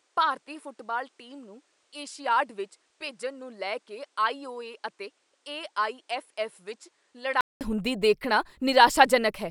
ਭਾਰਤੀ football team ਨੂੰ Asiad ਵਿੱਚ ਭੇਜਣ ਨੂੰ ਲੈ ਕੇ ਆਈ.ਓ.ਏ. ਅਤੇ ਏ.ਆਈ.ਐੱਫ.ਐੱਫ. ਵਿੱਚ ਲਡ਼ਾਈ ਹੁੰਦੀ ਦੇਖਣਾ ਨਿਰਾਸ਼ਾਜਨਕ ਹੈ।